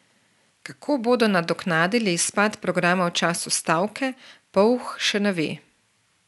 Kako bodo nadoknadili izpad programa v času stavke, Polh še ne ve.